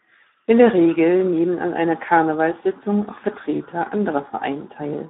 In der Regel nehmen an einer Karnevalssitzung auch Vertreter anderer Vereine teil.